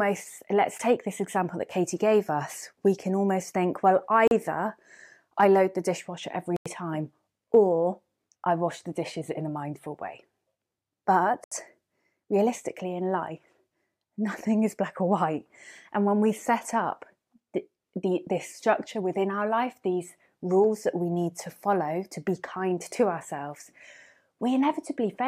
almost, let's take this example that Katie gave us, we can almost think, well, either I load the dishwasher every time or I wash the dishes in a mindful way. But realistically, in life, nothing is black or white. And when we set up the, the, this structure within our life, these rules that we need to follow to be kind to ourselves, we inevitably